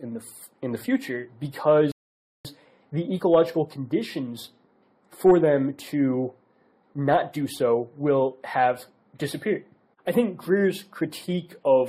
in the in the future because the ecological conditions for them to not do so will have disappeared. I think Greer's critique of